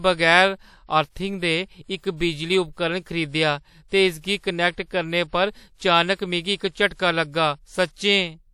बगैर अर्थिंग दे इक बिजली उपकरण खरीदेआ ते इसगी कनैक्ट करने पर चानक मिगी इक झटका लग्गा, सच्चें।